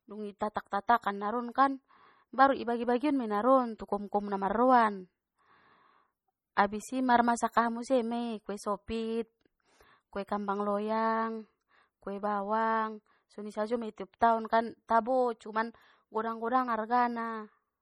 dung i tatak tatakan naron kan, baru ibagi bagion mei naron tu koum koum na marroan, abis i mar masak aha muse mei kue sopit, kue kambang loyang, kue bawang, soni sajo mei tiop taon kan, tabo cuman godang godang argana,